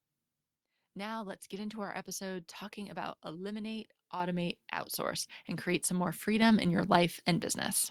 Now let's get into our episode talking about eliminate, automate, outsource, and create some more freedom in your life and business.